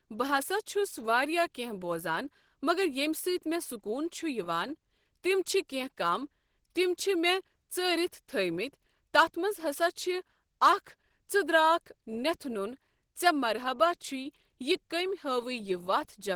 بہٕ ہسا چھس واریاہ کینٛہہ بوزان مگر ییٚمہِ سۭتۍ مےٚ سکون چھُ یِوان تِم چھِ کینٛہہ کم تِم چھِ مےٚ ژٲرِتھ تھٲمٕتۍ تتھ منٛز ہسا چھِ اکھ ژٕ درٛاکھ نیٚتھ نوٚن ژےٚ مرحبا چھُے یہِ کٔمۍ ہٲوے یہِ وتھ